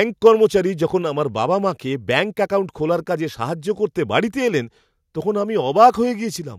Bank কর্মচারী যখন আমার বাবা মাকে ব্যাঙ্ক অ্যাকাউন্ট খোলার কাজে সাহায্য করতে বাড়িতে এলেন, তখন আমি অবাক হয়ে গিয়েছিলাম।